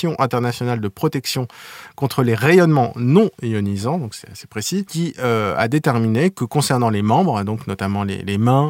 internationale de protection contre les rayonnements non ionisants, donc c'est assez précis, qui a déterminé que concernant les membres, donc notamment les, mains